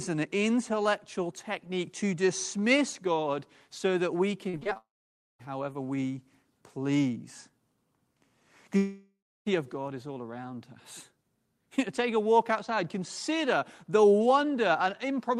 an intellectual technique to dismiss God so that we can get however we please. Because of God is all around us. Take a walk outside. Consider the wonder and